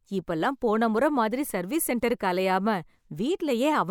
இப்பல்லாம் போன முறை மாதிரி சர்வீஸ் சென்டருக்கு அலையாம, வீட்டிலேயே